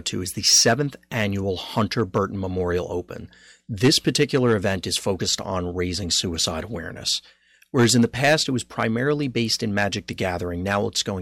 to is the seventh annual Hunter Burton Memorial Open. This particular event is focused on raising suicide awareness. Whereas in the past it was primarily based in Magic the Gathering, now it's going